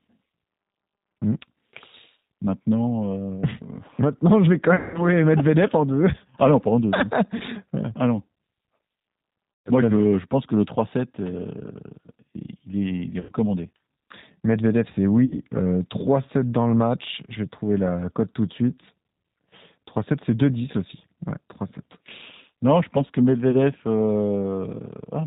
Mm. Maintenant, euh, Maintenant, je vais quand jouer Medvedev en deux. Ah non, pas en deux. Ah non. Moi, je, pense que le 3-7, euh, il, est, recommandé. Medvedev, c'est oui. 3-7 euh, dans le match. Je vais trouver la cote tout de suite. 3-7, c'est 2-10 aussi. Ouais, 3-7. Non, je pense que Medvedev. Euh... Ah,